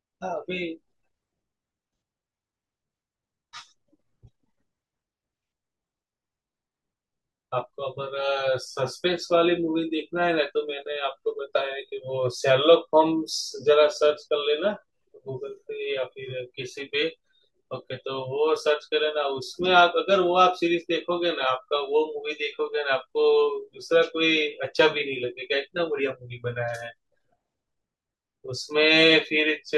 अभी आपको अगर सस्पेंस वाली मूवी देखना है ना तो मैंने आपको बताया है कि वो शेरलॉक होम्स जरा सर्च कर लेना गूगल पे या फिर किसी पे ओके तो वो सर्च करें ना उसमें आप अगर वो आप सीरीज देखोगे ना आपका वो मूवी देखोगे ना आपको दूसरा कोई अच्छा भी नहीं लगेगा इतना बढ़िया मूवी बनाया है उसमें फिर